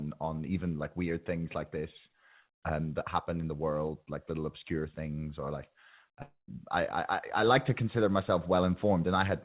on even like weird things like this um, that happen in the world, like little obscure things, or like um, I, I I like to consider myself well informed, and I had